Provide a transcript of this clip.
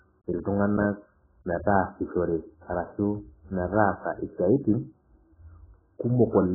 iltung'anak metaasishore arashu metaasa isiaitin, kumok